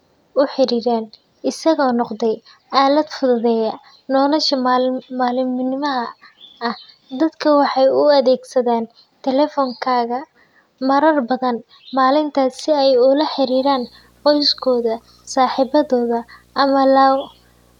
u xiriiraan, isagoo noqday aalad fududeeya nolosha maalinlaha ah. Dadku waxay u adeegsadaan taleefanka marar badan maalintii si ay ula xiriiraan qoysaskooda, saaxiibadood, ama